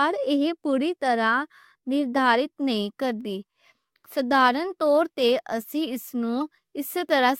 پر ایہہ پوری طرح طے نہیں کر دی۔ عام طور تے اسیں اینوں ایہو جہے طرح